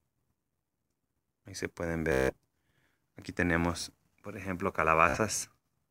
Ahí se pueden ver. Aquí tenemos, por ejemplo, calabazas.